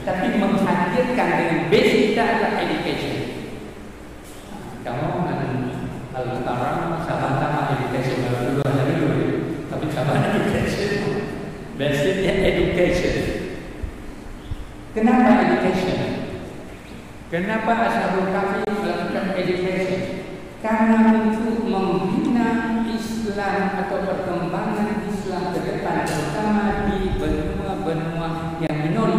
Tapi menghadirkan dengan base kita adalah education. Kamu kan al-Quran sama-sama education baru dua hari dulu, tapi sama education. Basicnya education. Kenapa education? Kenapa asal Kahfi melakukan education? Karena untuk menghina Islam atau perkembangan Islam ke depan terutama di benua-benua yang